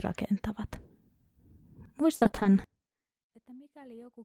rakentavat. Muistathan, että mikäli joku